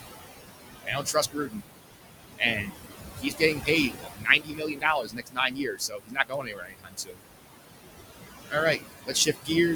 I don't trust Gruden. And he's getting paid $90 million next nine years, so he's not going anywhere anytime soon. All right, let's shift gears.